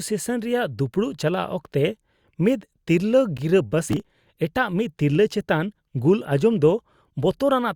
association ᱨᱮᱭᱟᱜ ᱫᱩᱯᱩᱲᱩᱵ ᱪᱟᱞᱟᱜ ᱚᱠᱛᱮ ᱢᱤᱫ ᱛᱤᱨᱞᱟᱹ ᱜᱤᱨᱟᱹᱵᱟᱹᱥᱤ ᱮᱴᱟᱜ ᱢᱤᱫ ᱛᱤᱨᱞᱟᱹ ᱪᱮᱛᱟᱱ ᱜᱩᱞ ᱟᱸᱡᱚᱢ ᱫᱚ ᱵᱚᱛᱚᱨᱟᱱᱟᱜ